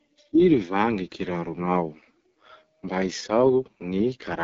Firy va gny kiraronao? Mba isaho gny